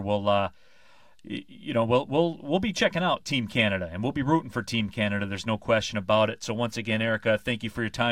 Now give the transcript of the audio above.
will, uh, you know, we'll we'll we'll be checking out Team Canada and we'll be rooting for Team Canada. There's no question about it. So once again, Erica, thank you for your time.